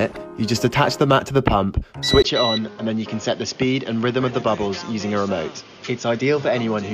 it, you just attach the mat to the pump, switch it on, and then you can set the speed and rhythm of the bubbles using a remote. It's ideal for anyone who